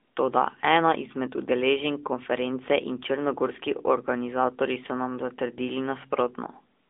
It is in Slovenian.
Toda, ena izmed udeleženk konference in črnogorski organizatorji so nam zatrdili nasprotno.